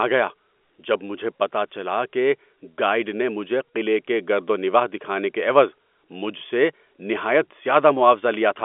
آ گیا جب مجھے پتہ چلا کہ گائیڈ نے مجھے قلعے کے گرد و نواح دکھانے کے عوض مجھ سے نہایت زیادہ معاوضہ لیا